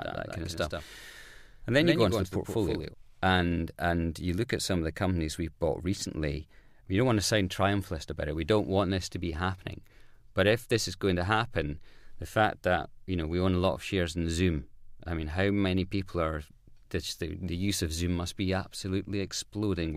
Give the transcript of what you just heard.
that that kind of stuff. And then you go onto the portfolio, and and you look at some of the companies we've bought recently. We don't want to sound triumphalist about it. We don't want this to be happening, but if this is going to happen, the fact that you know we own a lot of shares in Zoom. I mean, how many people are the, the use of Zoom must be absolutely exploding